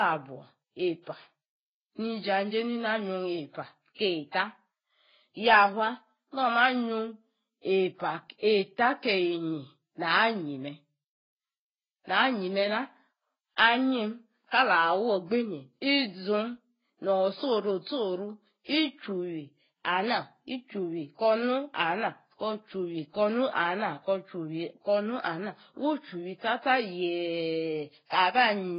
abuo nin janjei neini ayong eipa keita, yafua neina anyung eipa keita. kei enyi ha yime, Naa yi me na. Ayim kala awo gbinyi izung noor soru otsoru itchu wii ana. Koor chu wi kor nu ana, koor chuwi kor nu ana wuu chu wi cha cha ye kaba anyi